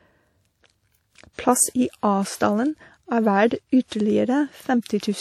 Plass i A-stallen er verd ytterligere 50